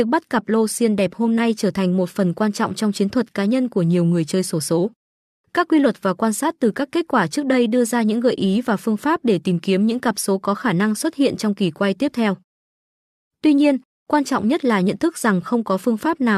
bắt cặp lô xiên đẹp hôm nay trở thành một phần quan trọng trong chiến thuật cá nhân của nhiều người chơi sổ số. Các quy luật và quan sát từ các kết quả trước đây đưa ra những gợi ý và phương pháp để tìm kiếm những cặp số có khả năng xuất hiện trong kỳ quay tiếp theo. Tuy nhiên, quan trọng nhất là nhận thức rằng không có phương pháp nào